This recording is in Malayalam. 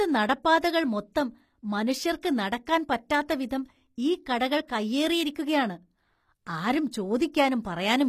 നടപ്പാതകള്‍ മൊത്തം മനുഷ്യര്‍ക്ക് നടക്കാന്‍ പറ്റാത്ത വിധം ഈ കടകള്‍ കൈയ്യേറിയിരിക്കുകയാണ്, ആരും ചോദിക്കാനും പറയാനുമില്ല.